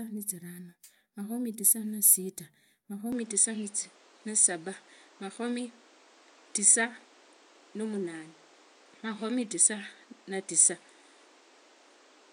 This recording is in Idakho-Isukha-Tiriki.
na zivanu, makhomi tisa na sita, makhomi tisa na saba, makhomi tisa namunane makhomi tisa na tisa,